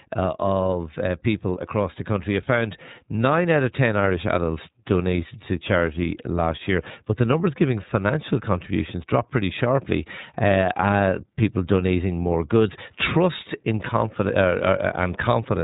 uh, of uh, people across the country have found nine out of ten Irish adults donated to charity last year, but the numbers giving financial contributions dropped pretty sharply. Uh, people donating more goods, trust in confidence uh, and confidence